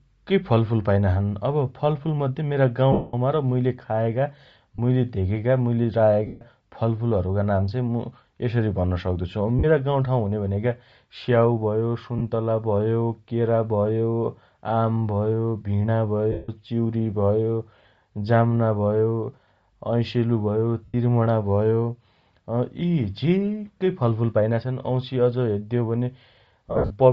झिक्कै फलफूल पाइना छन् । अब फलफूलमध्ये मेरा गाउँठाउँमा र मुइले खायाका मुइले धेकेका, मुइले रायाका फलफूलहरुका नाम चाइ मु यसरी भन्न सक्तो छु । अब मेरा गाउँठाउँ हुने भनेका स्याउ भयो । सुन्तला भयो । केरा भयो । आम भयो । भिणा भयो । चिउरी भयो । जाम्ना भयो । ऐसेलु भयो । त्रिमणा भयो । अँ यी झिक्कै फलफूल पाइना छन् । वाउँछि अझ हेद्दे हो भने अँ